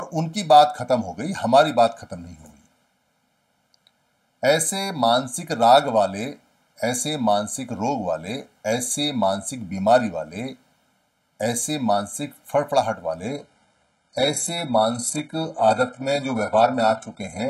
उनकी बात ख़त्म हो गई हमारी बात ख़त्म नहीं हो गई ऐसे मानसिक राग वाले ऐसे मानसिक रोग वाले ऐसे मानसिक बीमारी वाले ऐसे मानसिक फड़फड़ाहट वाले ऐसे मानसिक आदत में जो व्यवहार में आ चुके हैं